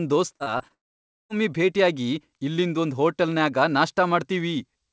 ದೋಸ್ತ ತಿಂಗ್ಳಿಗೊಮ್ಮಿ ಭೆಟ್ಯಾಗಿ ಇಲ್ಲಿಂದ್ ಒಂದ್ ಹೋಟಲ್ನ್ಯಾಗ ನಾಷ್ಟಾ ಮಾಡ್ತೀವಿ,